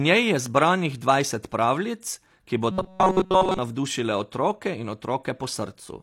njej je zbranih dvajset pravljic, ki bodo prav gotovo navdušile otroke in otroke po srcu.